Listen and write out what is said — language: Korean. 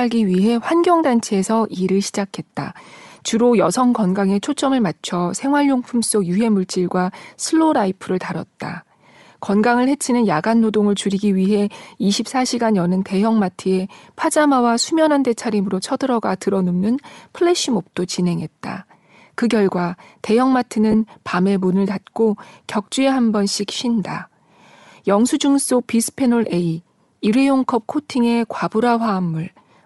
살기 위해 환경단체에서 일을 시작했다. 주로 여성 건강에 초점을 맞춰 생활용품 속 유해 물질과 슬로 라이프를 다뤘다. 건강을 해치는 야간 노동을 줄이기 위해 24시간 여는 대형마트에 파자마와 수면 한 대 차림으로 쳐들어가 드러눕는 플래시몹도 진행했다. 그 결과 대형마트는 밤에 문을 닫고 격주에 한 번씩 쉰다. 영수증 속 비스페놀 A, 일회용 컵 코팅에 과부라 화합물,